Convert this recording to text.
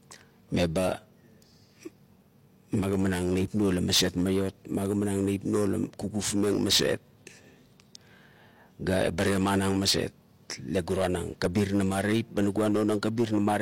meba magimanang neip nuo la maset maiot, magimanang neip nuo la kapkufmeng maset ga eba temanang maset leba gurarang kabirana ma teip, eba nugua nonang kabirana ma